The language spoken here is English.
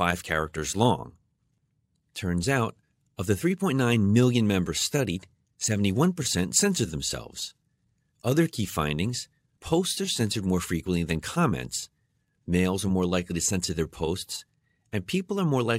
five characters long. Turns out, of the 3.9 million members studied, 71% censored themselves. Other key findings posts are censored more frequently than comments, males are more likely to censor their posts, and people are more likely